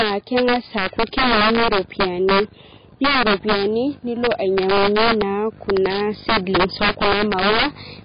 kengas aaku keyieuni ropiyani iyieu iropiyani nilo ainyiangunye kuna seedlings oo kuna imaua